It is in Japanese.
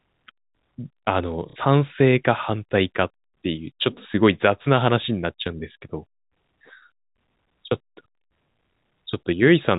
あの、賛成か反対かっていう、ちょっとすごい雑な話になっちゃうんですけど、ちょ、ちょっとゆいさ